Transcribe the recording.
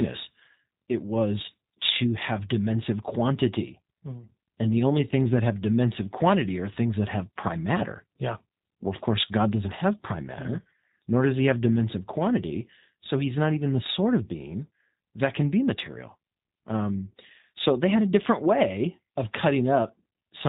it was to have dimensive quantity, mm. and the only things that have dimensive quantity are things that have prime matter. Yeah. Well, of course, God doesn't have prime matter, nor does He have dimensive quantity, so He's not even the sort of being that can be material. Um, so they had a different way of cutting up